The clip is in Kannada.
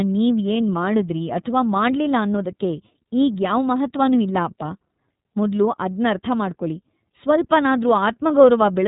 ನೀವ್ ಏನ್ ಮಾಡುದ್ರಿ ಅಥ್ವಾ ಮಾಡ್ಲಿಲ್ಲ ಅನ್ನೋದಕ್ಕೆ ಈಗ್‌ ಯಾವ್‌ ಮಹತ್ತ್ವನೂ ಇಲ್ಲ ಅಪ್ಪ. ಮೊದ್ಲು ಅದ್ನರ್ಥ ಮಾಡ್ಕೊಳಿ, ಸ್ವಲ್ಪನಾದ್ರೂ ಆತ್ಮಗೌರವ